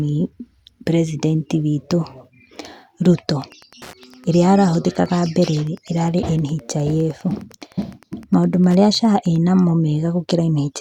nĩ president wĩtũ, Ruto. Ĩrĩa ĩrahũthĩkaga mbere, ĩrarĩ NHIF. Maũndũ marĩa SHA ĩ namo mega gũkĩra NHIF